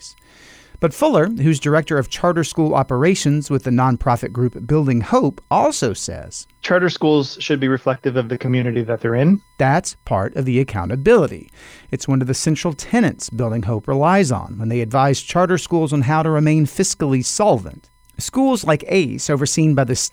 But Fuller, who's director of charter school operations with the nonprofit group Building Hope, also says Charter schools should be reflective of the community that they're in. That's part of the accountability. It's one of the central tenets Building Hope relies on when they advise charter schools on how to remain fiscally solvent. Schools like ACE, overseen by the